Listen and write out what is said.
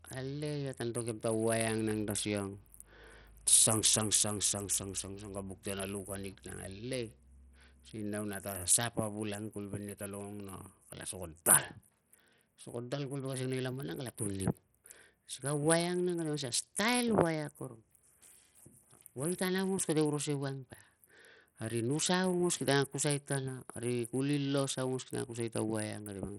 alei! Ata antok iam ta waia ang te siang, sang. sang. sang. sang. sang. sang. sang, ka buk ti kana luk anig nang alei! Si nau nata sap a vul ang, kuvul ve nia kate longong na kala soko dal! Soko dal kuvul velai ka siang nei laman ang kala tumlim. Sikei a waia ang kate mang sikei a style waia akorong. Poi tan aungos kate oros ewang, ari nusa aungos kite angkusai tatana, ri kuli los aungos kite angkusai ta waia ang kate mang